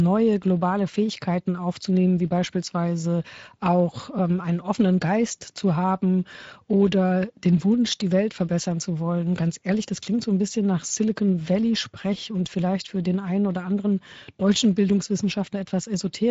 neue globale Fähigkeiten aufzunehmen, wie beispielsweise auch ähm, einen offenen Geist zu haben oder den Wunsch, die Welt verbessern zu wollen. Ganz ehrlich, das klingt so ein bisschen nach Silicon Valley-Sprech und vielleicht für den einen oder anderen deutschen Bildungswissenschaftler etwas esoterisch.